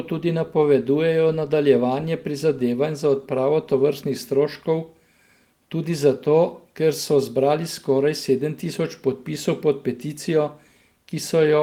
tudi napovedujejo nadaljevanje prizadevanj za odpravo tovrstnih stroškov, tudi zato, ker so zbrali skoraj sedem tisoč podpisov pod peticijo, ki so jo